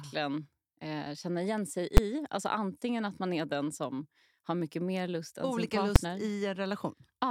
verkligen eh, känna igen sig i. Alltså antingen att man är den som har mycket mer lust än olika sin partner. Olika lust i en relation?